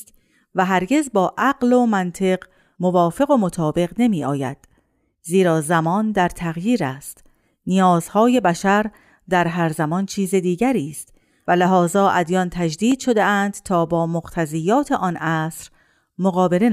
و هرگز با عقل و منطق موافق و مطابق نمی آید زیرا زمان در تغییر است نیازهای بشر در هر زمان چیز دیگری است و لحاظا ادیان تجدید شده اند تا با مقتضیات آن عصر مقابله